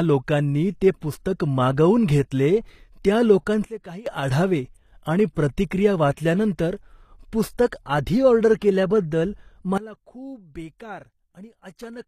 लोकांनी ते पुस्तक मागवून घेतले त्या लोकांचे काही आढावे आणि प्रतिक्रिया वाचल्यानंतर, पुस्तक आधी ऑर्डर केल्याबद्दल मला खूप बेकार आणि अचानक